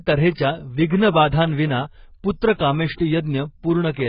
तर्हेच्या विघ्नबाधांविना पुत्रकामेष्टि यज्ञ पूर्ण